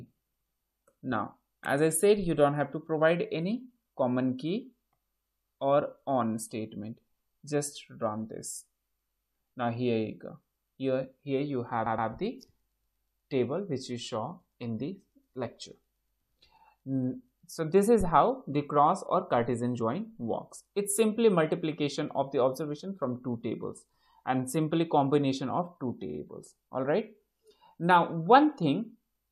now as I said you don't have to provide any common key or on statement just run this now here you go here here you have the table which you saw in the lecture so this is how the cross or Cartesian join works it's simply multiplication of the observation from two tables and simply combination of two tables all right now one thing